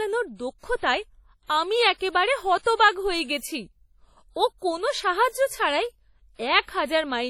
চালানোর দক্ষতায় আমি একেবারে হতবাক হয়ে গেছি! ও কোনও সাহায্য ছাড়াই একহাজার